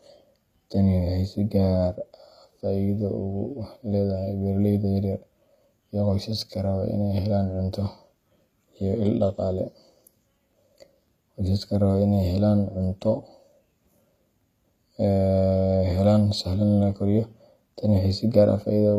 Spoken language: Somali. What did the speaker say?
faa’iido ugu leedahay beeraleyda yar yar iyo qoysaska raba inay helaan cunto